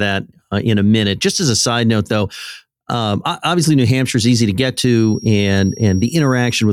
that uh, in a minute. Just as a side note, though, um, obviously New Hampshire is easy to get to, and and the interaction with